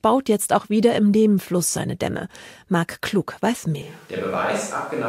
baut jetzt auch wieder im Nebenfluss seine Dämme. Marc Klug weiß mehr. Der Beweis: abgenagte